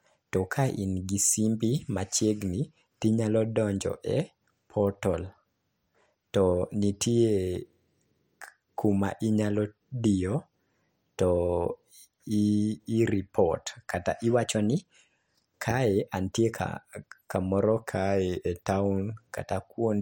to ka in gi simbi machiegni tinyalo donjo e portal to nitie kuma inyalo diyo to i i report kata iwacho ni kae antie ka kamoro kae e taon kata kuonde